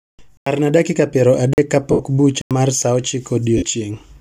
Parna dakika piero adek kapok bucha mar saa ochiko odiechieng'